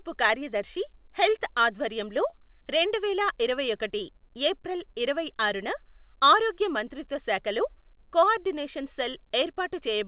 కార్యదర్శి హెల్త్ ఆధ్వర్యంలో రెండువేల ఇరవై ఒకటి ఏప్రిల్ ఇరవైఆరున ఆరోగ్య మంత్రిత్వ శాఖలో కొఆర్డినేషన్ సెల్ ఏర్పాటు